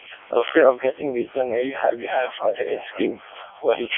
afraid of getting bitten Mary hid behind her father and screamed while he threw